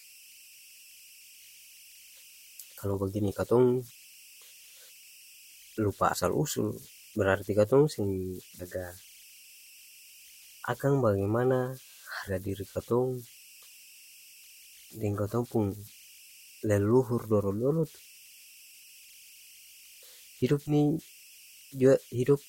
kalu bagini katong lupa asal usul berarti katong seng jaga akang bagimana harga diri katong deng katong pung leluhur dolo-dolo. Hidup ini jua hidup